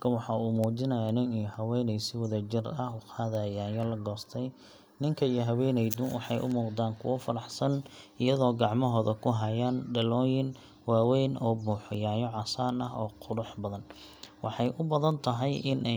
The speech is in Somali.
waxa uu muujinayaa nin iyo haweenay si wadajir ah u qaadaya yaanyo la goostay. Ninka iyo haweenaydu waxay u muuqdaan kuwo faraxsan, iyadoo gacmahooda ku hayaan dhalooyin waaweyn oo buuxo yaanyo casaan ah oo qurux badan. Waxay u badan tahay in ay